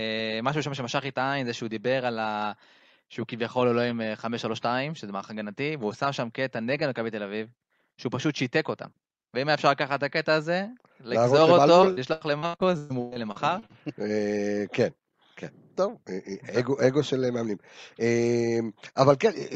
אה, משהו שם שמשך לי את העין זה שהוא דיבר על ה... שהוא כביכול עולה עם 532, אה, שזה מערך הגנתי, והוא שם שם קטע נגד מכבי תל אביב, שהוא פשוט שיתק אותם. ואם היה אפשר לקחת את הקטע הזה, לגזור אותו, לשלוח למרקו, זה יהיה מעולה למחר. אה, כן. טוב, אה, אה, אה, אגו, אגו של מאמנים. אבל כן,